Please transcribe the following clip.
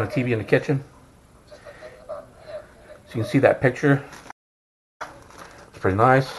a TV in the kitchen. So you can see that picture. It's pretty nice.